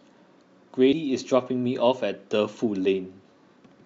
Grady is dropping me off at Defu Lane